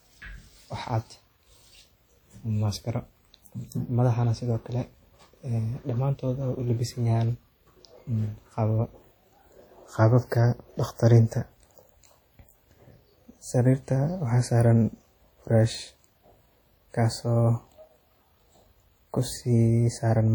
wax caad ah ama mask. Sidoo kalana madaxa dhammaantoodna ay u labisan yihiin qaabka dhakhaatiirta. Sariirta waxaa saaran firaash kaas oo si u saaran